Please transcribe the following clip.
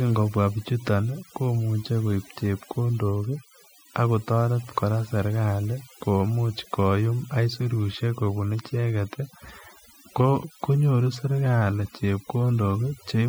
ngopua pichuto komuchei koip chepkondok akotoret kora serikali komuch koyum kaisurishek kopun icheget konyoru serikali chepkondok